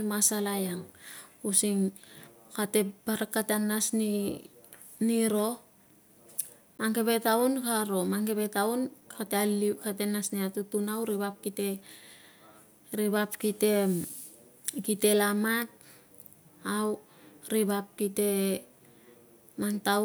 masalai ang using kate parik, kate nas ni, ni ro. Mang keve taun ka ro, mang keve taun kate aliu, kate nas ni atutu nau ri vap kite, ri vap kite, kite la mat, au ri vap kite, mang taun